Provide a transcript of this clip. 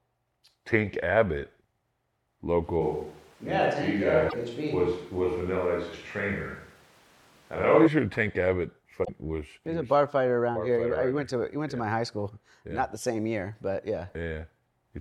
Tank Abbott, local yeah, HB Tank, guy, yeah. HB. was was Vanilla Ice's trainer, and I always heard Tank Abbott was. He was a bar fighter around bar here. Fighter he, he went to he went yeah. to my high school, yeah. not the same year, but yeah. Yeah, you